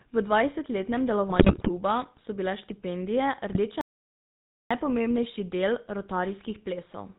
V dvajsetletnem delovanju kluba so bile štipendije rdeča najpomembnejši del rotarijskih plesov.